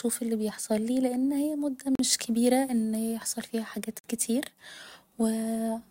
اشوف اللي بيحصلي لان هي مدة مش كبيرة ان يحصل فيها حاجات كتير ووو